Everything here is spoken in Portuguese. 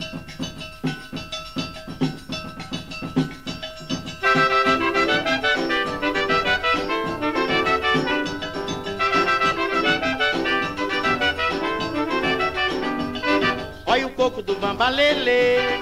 Olha o coco do bambalele